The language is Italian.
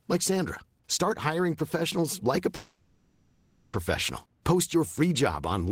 like Sandra. Start hiring professionals like a professional. Post your free job on